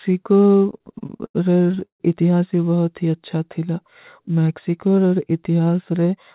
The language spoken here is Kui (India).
ମୈକ୍ସୀକୋ ରର ଇତିହାସ ହୀ ବହୁତ ହୀ ଅଚ୍ଛା ଥିଲା, ମୈକ୍ସୀକୋ ରର ଇତିହାସ ରେ